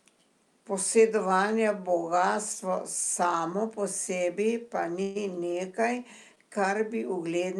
Posedovanje bogastva samo po sebi pa ni nekaj, kar bi ugledni